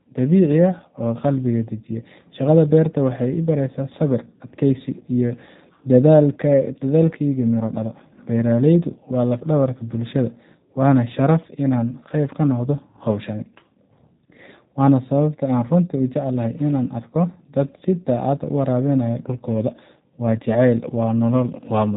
dabiici ah oo qalbiga dejiya. Shaqada beerta waxay i baraysaa sabir, adkeysi, iyo inay dadaalkayga miro dhalo. Beeraleydu waa laf dhabarta bulshada, waana sharaf inaan qayb ka noqdo hawshan. Waana sababta aan runtii u jeclahay inaan arko dad si daacad ah u waraabinaya dhulkooda. Waa jacayl, waa nolol, waa